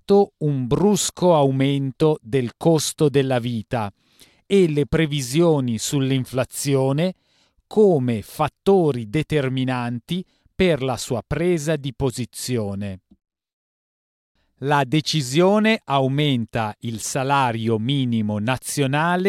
un brusco aumento del costo della vita e le previsioni sull'inflazione come fattori determinanti per la sua presa di posizione. La decisione aumenta il salario minimo nazionale